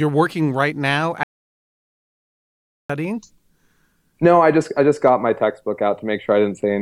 working right now studying. No, I just I just got my textbook out to make sure I didn't say